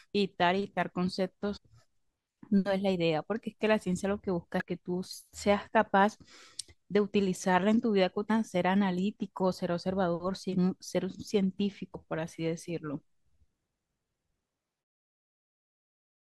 y dictar y dictar conceptos no es la idea, porque es que la ciencia lo que busca que tú seas capaz de utilizarla en tu vida cotidiana, ser analítico, ser observador, cien- ser un científico, por así decirlo.